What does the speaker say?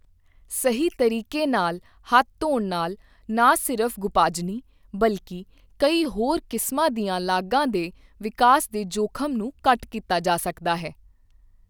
ਸਹੀ ਤਰੀਕੇ ਨਾਲ ਹੱਥ ਧੋਣ ਨਾਲ ਨਾ ਸਿਰਫ਼ ਗੁਪਾਜਨੀ, ਬਲਕਿ ਕਈ ਹੋਰ ਕਿਸਮਾਂ ਦੀਆਂ ਲਾਗਾਂ ਦੇ ਵਿਕਾਸ ਦੇ ਜੋਖਮ ਨੂੰ ਘੱਟ ਕੀਤਾ ਜਾ ਸਕਦਾ ਹੈ।